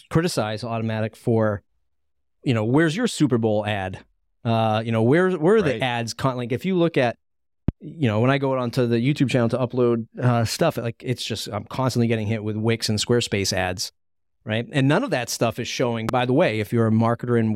criticize Automattic for, you know, where's your Super Bowl ad? Uh, you know, where where are right. the ads? Con- like if you look at, you know, when I go onto the YouTube channel to upload uh, stuff, like it's just I'm constantly getting hit with Wix and Squarespace ads, right? And none of that stuff is showing. By the way, if you're a marketer in